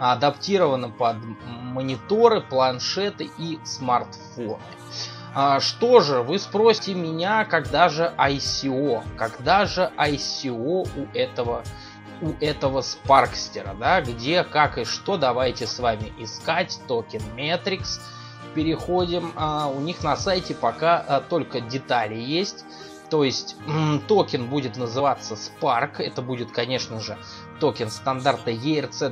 адаптировано под мониторы, планшеты и смартфоны. А что же, вы спросите меня, когда же ICO? Когда же ICO у этого у этого спаркстера, да, где, как и что, давайте с вами искать токен Метрикс. Переходим, а, у них на сайте пока а, только детали есть. То есть токен будет называться Spark. Это будет, конечно же, токен стандарта ERC20